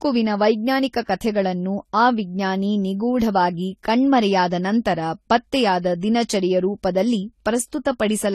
ಶಂಕುವಿನ ವೈಜ್ಞಾನಿಕ ಕಥೆಗಳನ್ನು ಆ ವಿಜ್ಞಾನಿ ನಿಗೂಢವಾಗಿ ಕಣ್ಮರೆಯಾದ ನಂತರ ಪತ್ತೆಯಾದ ದಿನಚರಿಯ ರೂಪದಲ್ಲಿ ಪ್ರಸ್ತುತಪಡಿಸಲಾಗಿದೆ.